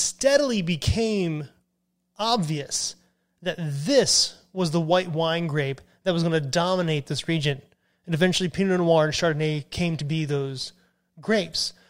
steadily became obvious that this was the white wine grape that was going to dominate this region. And eventually, Pinot Noir and Chardonnay came to be those grapes.